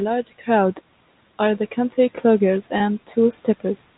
large crowd are the country cloggers and two-steppers.